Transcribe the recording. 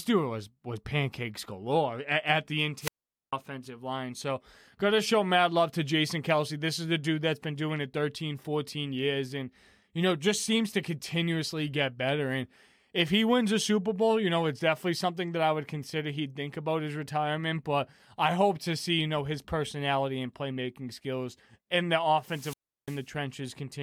dude was was pancakes galore at, at the offensive line. So, got to show mad love to Jason Kelce. This is the dude that's been doing it 13, 14 years and you know, just seems to continuously get better. And if he wins a Super Bowl, you know, it's definitely something that I would consider he'd think about his retirement. But I hope to see, you know, his personality and playmaking skills in the offensive trenches continue